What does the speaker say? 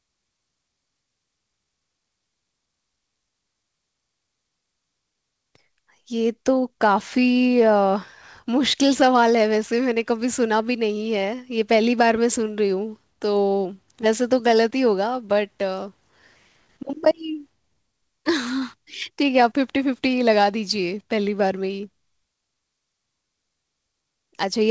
ये तो काफी अ, मुश्किल सवाल है वैसे मैंने कभी सुना भी नहीं है ये पहली बार मैं सुन रही हूँ तो वैसे तो गलत ही होगा बट मुंबई ठीक है आप फिफ्टी फिफ्टी लगा दीजिए पहली बार में ही अच्छा ये